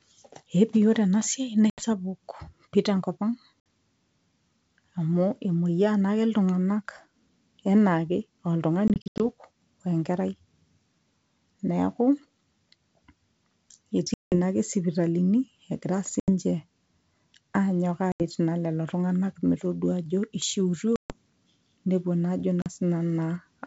eepi ore ena siai naa isapuk pii tenkop ang' amu emoyiaa naake iltung'anak enaake oltung'ani kitok wenkerai neeku etiiki naake isipitalini egira sinche anyok aret naa lelo tung'anak metodua ajo ishiutuo nepuo naa ajo sinanu naa